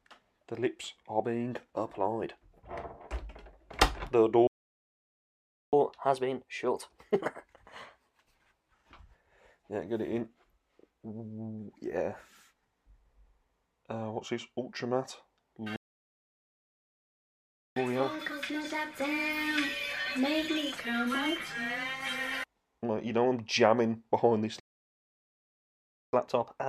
The lips are being applied. The door has been shut. yeah, get it in. Ooh, yeah. Uh, what's this? Ultramat? L'Oreal. Make me come out you know, I'm jamming behind this laptop as